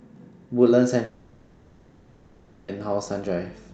Woodlands Centre and How Sun Drive